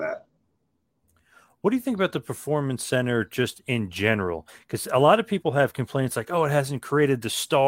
that. What do you think about the performance center just in general? Because a lot of people have complaints like, oh, it hasn't created the stars